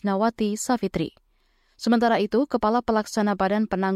Asnawati Safitri. Sementara itu, Kepala Pelaksana Badan